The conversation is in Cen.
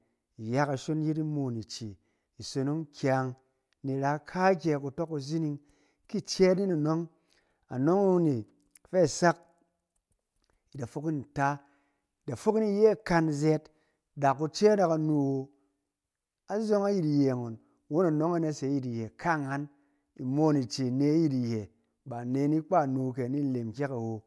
Iya kashon yet imoon ice, isonong kukyang ni in ra kaakyɛ kuto kuzining. Ki icɛɛt yin anɔng, anɔng e ne fɛ a sak yin nta, da fok yin iyɛ kan zɛɛt, da kucɛɛt na kanu awo, azɔng ayit iyɛ ngɔn, won anɔng e na se ayɛt iyɛ akaangan. Imoon ice ne aƴɛt iyɛ, ba i ne ni kpa anu kɛ ni ilem kyɛk awo.